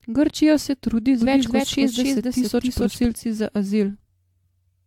Grčija se trudi z več kot šestdeset tisoč prosilci za azil.